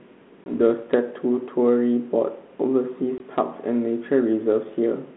the statutory board oversees parks and nature reserves here